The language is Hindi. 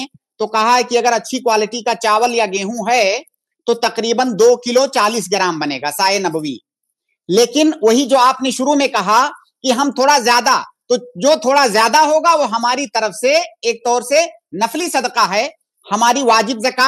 तो कहा है कि अगर अच्छी क्वालिटी का चावल या गेहूं है तो तकरीबन दो किलो चालीस ग्राम बनेगा साय नबवी लेकिन वही जो आपने शुरू में कहा कि हम थोड़ा ज्यादा तो जो थोड़ा ज्यादा होगा वो हमारी तरफ से एक तौर से नफली सदका है हमारी वाजिब जक़ात